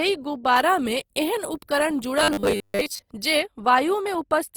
एहि गुब्बारामे एहन उपकरण जुड़ल होइत अछि जे वायुमे उपस्थित